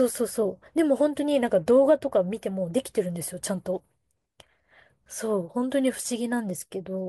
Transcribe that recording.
うそうそう。でも本当になんか動画とか見てもできてるんですよ、ちゃんと。そう、本当に不思議なんですけど、